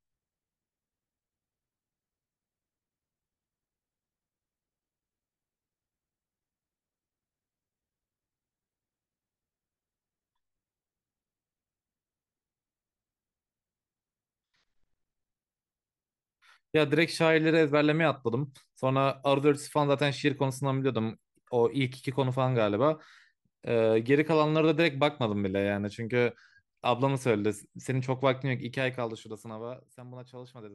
Ya direkt şairleri ezberlemeye atladım. Sonra Arthur falan zaten şiir konusundan biliyordum. O ilk iki konu falan galiba. Ee, geri kalanlara da direkt bakmadım bile yani. Çünkü ablamı söyledi. Senin çok vaktin yok. İki ay kaldı şurada sınava. Sen buna çalışma dedi